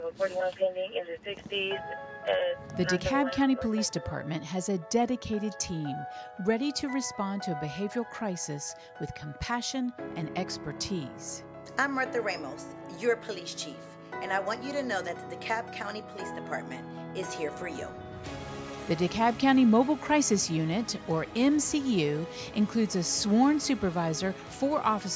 the The DeKalb County Police Department has a dedicated team ready to respond to a behavioral crisis with compassion and expertise. I'm Mirtha Ramos, your police chief, and I want you to know that the DeKalb County Police Department is here for you. The DeKalb County Mobile Crisis Unit, or MCU, includes a sworn supervisor, four